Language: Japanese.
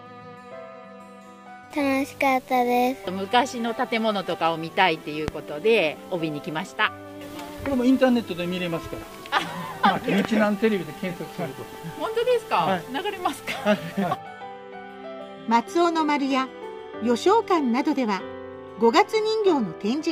楽しかったです昔の建物とかを見たいっていうことで帯に来ましたこれもインターネットで見れますからまあ、日南テレビで検索すると本当ですか、はい、流れますか、はいはい松尾の丸や予想館などでは5月人形の展示